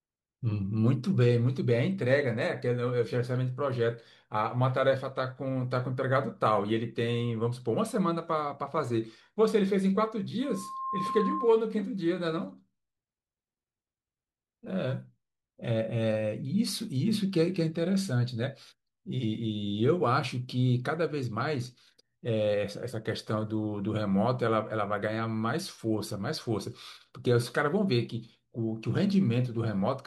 Muito bem, muito bem. A entrega, né? Que é o gerenciamento de projeto. Ah, uma tarefa está com, tá com o empregado tal, e ele tem, vamos supor, uma semana para fazer. Você, ele fez em quatro dias, ele fica de boa no quinto dia, né, não? É, é, é, isso, isso que é, que é interessante, né? E, e eu acho que cada vez mais eh, essa, essa questão do, do remoto ela, ela vai ganhar mais força, mais força. Porque os caras vão ver que o, que o rendimento do remoto,